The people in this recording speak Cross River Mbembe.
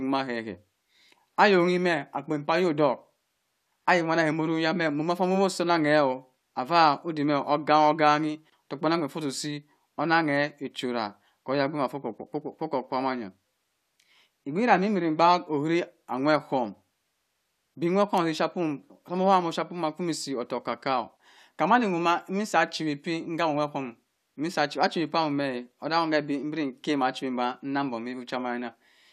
mma ehehe ayonhime. akpen pah ayok doh ayok wamama weh muh nyamme mbumofoh mu usi onenghe. affah odey beh ogang oganghe okokk kpenang kpen fuh musi onenghe echora oyagbimwa kwu kwo kwamanya igbirah mbi buren mgbaak ohiri anwa okom bi noh okum heh effiapium, kwamoh oham offiapium bhe nsi otokk oko- kka kamande nwomma mbisa achewepi ngamuhakom minsa achewi achewe peh womme odagham kah adey mbiri kemma achi boh nungho hewu chamana